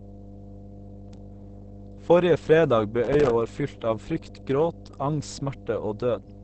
Forrige fredag ble øya vår fylt av frykt, gråt, angst, smerte og død.